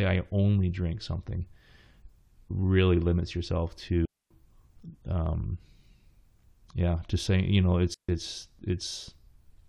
I only drink something really limits yourself to, um, yeah, to say you know it's it's it's